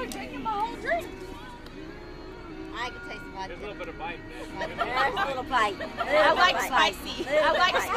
are drinking my whole drink. I can taste the vodka. There's a little bit of bite. There's a little bite. Little I like bite. spicy.